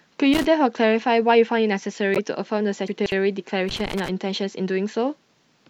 could you therefore clarify why you found IT necessary to affirm the statutory declaration and your intentions in doing so